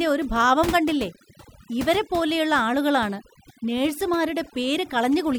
ഒരു ഭാവം കണ്ടില്ലേ, ഇവരെ പോലെയുള്ള ആളുകളാണ് നേഴ്‌സുമാരുടെ പേര് കളഞ്ഞുകുളിക്കുന്നത്.